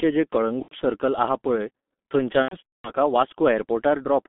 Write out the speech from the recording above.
जें कळंगूट सर्कल आसा पळय, थंयच्यानच तूं म्हाका वास्को एयरपोर्टार ड्रॉप